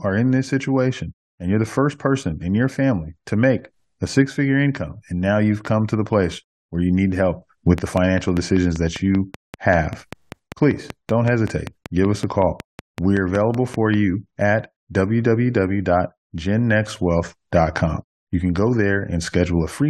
are in this situation and you're the first person in your family to make a six figure income, and now you've come to the place where you need help with the financial decisions that you have, please don't hesitate. Give us a call. We're available for you at www.gennextwealth.com you can go there and schedule a free